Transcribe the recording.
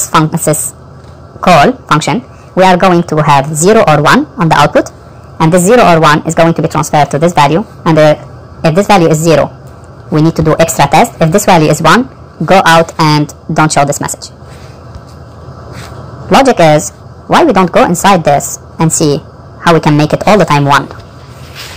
function this call function we are going to have 0 or 1 on the output and this 0 or 1 is going to be transferred to this value and uh, if this value is 0 we need to do extra test if this value is 1 go out and don't show this message logic is why we don't go inside this and see how we can make it all the time 1